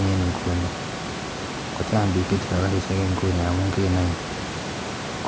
eng' nguni ko chang' pik che tindai karishek eng' nguni amu kinai